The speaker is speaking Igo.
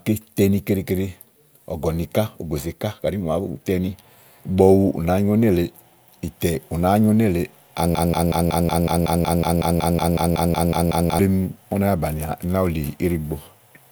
màaké tɛ ini keɖe keɖe ɔ̀gɔ̀nì ká, ògòzè ká, kàɖí ùŋò màa bu tɛ ini bɔwu nàáá nyó nélèe, ìtɛ̀ ù nàá nyó nélèe àŋàzó, plémú é máa bànià ú náa wùlì íɖi gbo.